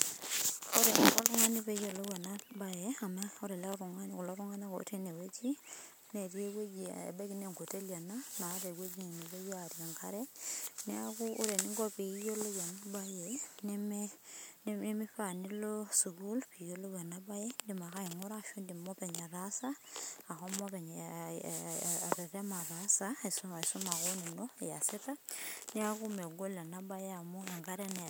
Ore eneiko oltung'ani peeyiolou enabaye amu ore ele tung'ani, kulo tung'anak otii enewueji netii ewueji ebaiki nenkoteli ena naata ewueji nepuoi aarie enkare, neaku ore eninko piiyiolou enabaye neme nemeifaa nilo sukul piiyiolou enabaye indim ake aing'ura ashu indim ninye openy ataasa, ashomo openy [aa] aah atetema ataasa aisum aa keon ino iasita. Neaku megol enabaye amu enkare